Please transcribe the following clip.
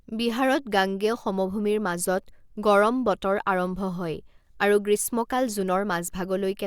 বিহাৰত গাঙ্গেয় সমভূমিৰ মাজত, গৰম বতৰ আৰম্ভ হয় আৰু গ্ৰীষ্মকাল জুনৰ মাজভাগলৈকে